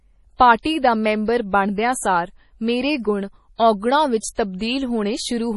party ਦਾ member ਬਣਦੀਆਂ ਸਾਰ ਮੇਰੇ ਗੁਣ ਔਗੁਣਾਂ ਵਿਚ ਤਬਦੀਲ ਹੋਣੇ ਸ਼ੁਰੂ